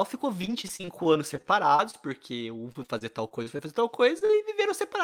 ficou 25 anos separados, porque um foi fazer tal coisa, foi fazer tal coisa, e viveram separados